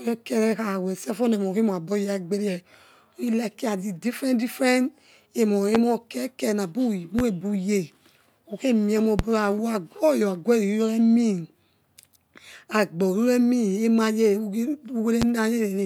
omikoreke rekha we self oniemonoritmusbo ya egbien i like as ne different diffent emor emor kekere ab amoiumoibiye ukhemie mobora okyokhaguere uremi agobor uremi emaya we renaya we